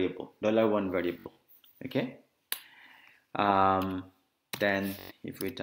variable dollar one variable okay um, then if we